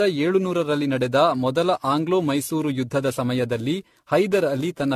ಏಳುನೂರರಲ್ಲಿ ನಡೆದ ಮೊದಲ ಆಂಗ್ಲೋ ಮೈಸೂರು ಯುದ್ಧದ ಸಮಯದಲ್ಲಿ ಹೈದರ್ ಅಲಿ ತನ್ನ